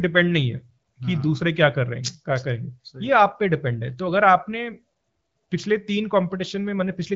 Depend नहीं है कि हाँ। दूसरे क्या कर रहे हैं क्या करेंगे ये आप पे डिपेंड है तो अगर आपने पिछले तीन कंपटीशन में मैंने पिछले